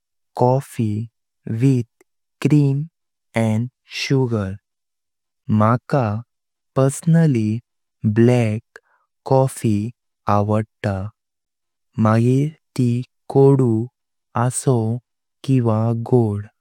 Coffee with cream अणि sugar. माका personally black coffee आवडता मग़ेर ती। कोडु आसा वा गोड